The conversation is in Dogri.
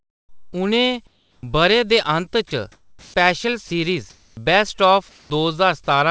उʼनें बʼरे दे अंत च स्पेशल सीरीज़, बेस्ट ऑफ दो ज्हार सतारां